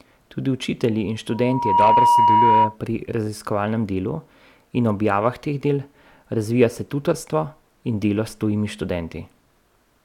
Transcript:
Tudi učitelji in študentje dobro sodelujejo pri raziskovalnem delu in objavah teh del, razvija se tutorstvo in delo s tujimi študenti.